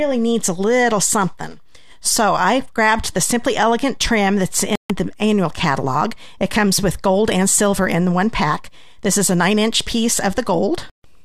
really needs a little something. So I grabbed the Simply Elegant trim that's in the annual catalog. It comes with gold and silver in one pack. This is a nine inch piece of the gold.